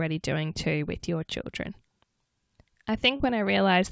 already doing too with your children. I think when I realized